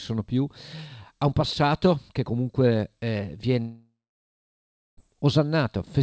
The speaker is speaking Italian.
sono più, a un passato che comunque eh, viene, osannato,